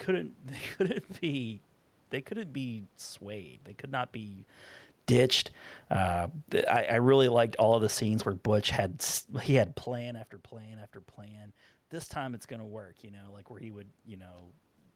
couldn't they couldn't be they couldn't be swayed. They could not be ditched. Uh, I, I, really liked all the scenes where Butch had he had plan after plan after plan. This time it's going to work, you know, like where he would, you know,